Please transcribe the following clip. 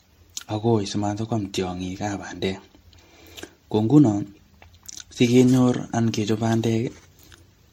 agoi, simatikwam tiongikab bandek. Ko nguno, sikenyor anan kechop bandek,